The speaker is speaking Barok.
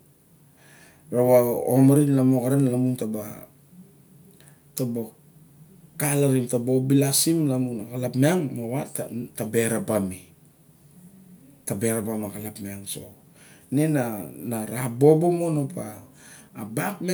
rawa omarin lamo xaren lamun ne ta ba ta ba calarim ta ba o bilasim lamun axalap miang moxawata ba eraba me. taba eraba ma xalap miang so me na ra bobo mon opa. A pak miang